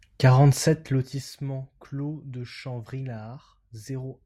quarante-sept lotissement Clos de Champ-Vrillard, zéro